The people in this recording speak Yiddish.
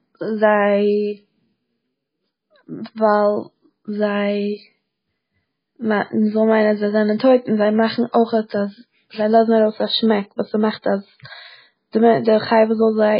זיי ווייל זיי מא מ'זאל מיינען אז זיי זענען טויט און זיי מאכן אויכעט אז זיי לאזן ארויס א שמעק וואס ס'מאכט אז די מע די חי' וואס וויל זיי